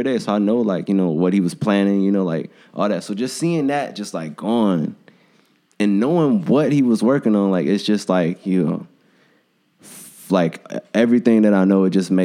day, so I know like you know what he was planning, you know like all that. So just seeing that just like gone, and knowing what he was working on, like it's just like you know, like everything that I know, it just